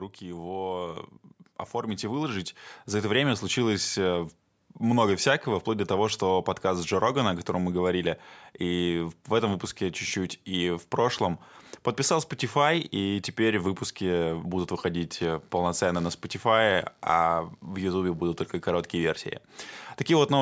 руки его оформить и выложить. За это время случилось э, много всякого, вплоть до того, что подкаст Джо Рогана, о котором мы говорили, и в этом выпуске чуть-чуть, и в прошлом — подписал Spotify, и теперь выпуски будут выходить э, полноценно на Spotify, а в YouTube будут только короткие версии. Такие вот